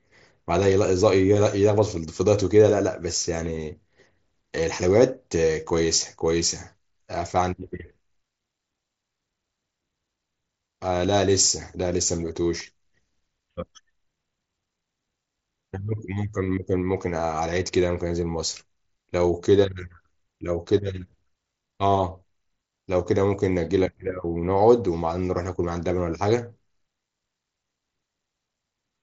بعدها يلا- يز- يلا- يلخبط في في دايت وكده لا لا بس يعني الحلويات آه، كويسه كويسه آه، فعندي آه لا لسه لا لسه ما دقتوش ممكن ممكن ممكن ممكن على العيد كده ممكن انزل مصر لو كده لو كده اه لو كده ممكن نأجلها كده ونقعد ومع نروح ناكل من عند لبن ولا حاجة